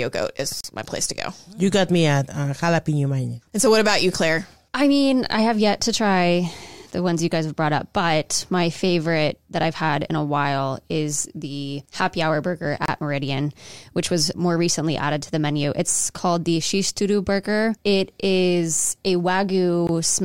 Goat is my place to go. You got me at uh, jalapeno mine. And so, what about you, Claire? I mean, I have yet to try the ones you guys have brought up, but my favorite that I've had in a while is the happy hour burger at Meridian, which was more recently added to the menu. It's called the Shisturu burger. It is a Wagyu